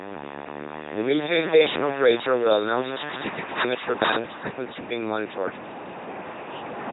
The military station operator will announce the specific amateur-band frequency being monitored.